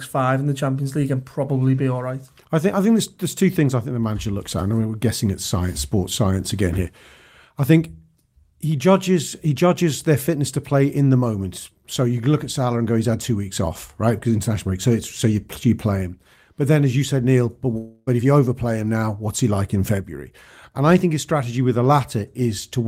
five in the Champions League and probably be all right. I think I think there's, there's two things I think the manager looks at. I mean, we're guessing at science, sports science again here. I think he judges he judges their fitness to play in the moment. So you can look at Salah and go, he's had two weeks off, right? Because international break. So it's so you you play him. But then, as you said, Neil, but what? But if you overplay him now, what's he like in February? And I think his strategy with the latter is to